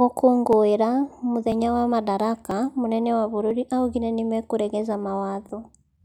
gũkũnguira mũthenya wa Madaraka, Mũnene wa bũruri augire nìmekũregeza mawatho